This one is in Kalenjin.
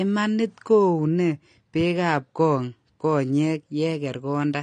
Imanit koo iune beekab koong konyeek yeker konda